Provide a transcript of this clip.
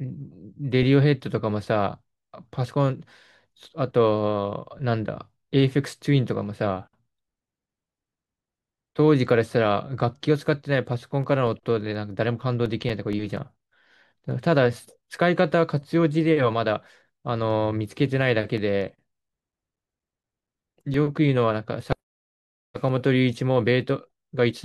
んレディオヘッドとかもさ、パソコン、あと、なんだ、エイフェクスツインとかもさ、当時からしたら楽器を使ってないパソコンからの音でなんか誰も感動できないとか言うじゃん。だただ、使い方、活用事例はまだ、あの見つけてないだけで、よく言うのはなんか、坂本龍一もベートが言ってた